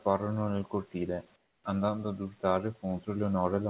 scapparono nel cortile, andando ad urtare contro Eleonora e la